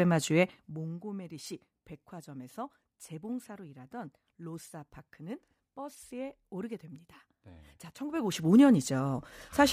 엘라베마주의 몽고메리시 백화점에서 재봉사로 일하던 로사 파크는 버스에 오르게 됩니다. 네. 자, 1955년이죠. 아,